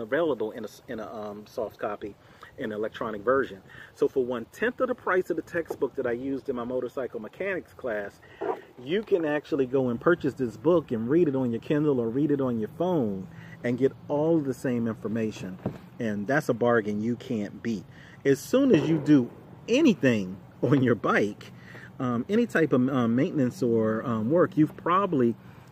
available in a, in a um, soft copy in electronic version. So for one tenth of the price of the textbook that I used in my motorcycle mechanics class, you can actually go and purchase this book and read it on your Kindle or read it on your phone and get all the same information. And that's a bargain you can't beat. As soon as you do anything on your bike, um, any type of um, maintenance or um, work, you've probably